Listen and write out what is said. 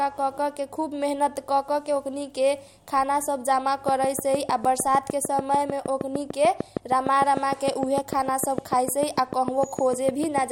क क के खुब मेहनत क क के ओकनीके खाना सब जम्मा करैसै आ बरसात के समयमे ओकनीके रमा रमा के उहे खाना सब खाइसै आ कहबो खोजे भी